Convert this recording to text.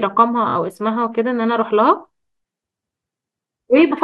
رقمها او اسمها وكده ان انا اروح لها